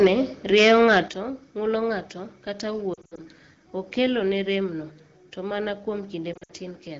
rieyo ng'ato, ng'ulo ng'ato, kata wuotho) okelone remno, to mana kuom kinde matin kende.